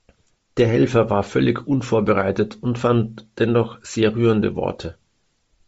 Der Helfer war völlig unvorbereitet und fand dennoch sehr rührende Worte.